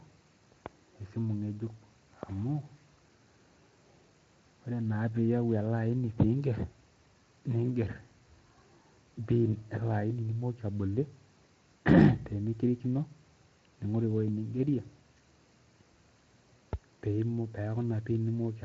esimu ngejuk amu ore piyau elaini ninger pin olaini nimoki abolie tenikirikino ningori ewoi ningerie nimoki